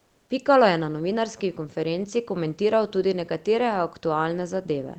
Pikalo je na novinarski konferenci komentiral tudi nekatere aktualne zadeve.